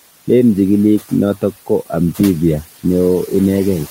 Leen chikilik noto ko amphibia neoo inegei